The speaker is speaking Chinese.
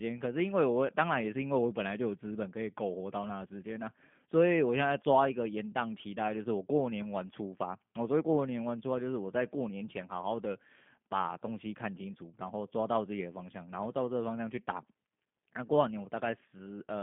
间，可是因为我当然也是因为我本来就有资本可以苟活到那时间啊，所以我现在抓一个延档期，大概就是我过年完出发。我所以过年完出发，就是我在过年前好好的把东西看清楚，然后抓到自己的方向，然后照这个方向去打。那过完年我大概十呃，